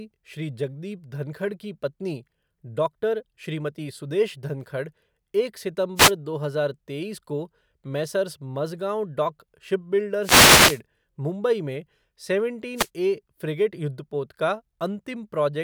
श्री जगदीप धनखड़ की पत्नी डॉक्टर श्रीमती सुदेश धनखड़ एक सितंबर दो हजार तेईश को Messrs Mazagon dock shipbuilders limited, Mumbai में सेवेंटीन ए फ़्रिगेट युद्धपोत का अंतिम प्रोजेक्ट